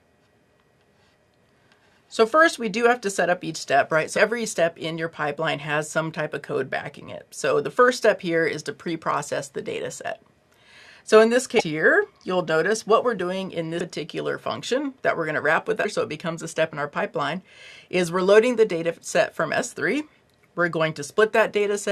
So first we do have to set up each step, right? So every step in your pipeline has some type of code backing it. So the first step here is to pre-process the data set. So in this case here, you'll notice what we're doing in this particular function that we're gonna wrap with that so it becomes a step in our pipeline is we're loading the data set from S3. We're going to split that data set